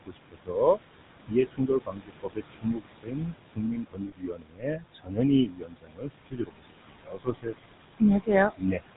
싶어서 이해충돌방지법의 주무부처인 국민권익위원회 전현희 위원장을 스튜디오로 모셨습니다. 어서 오세요. 안녕하세요. 네.